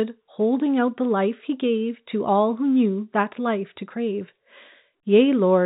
holding out the life he gave to all who knew that life to crave. Yea, Lord,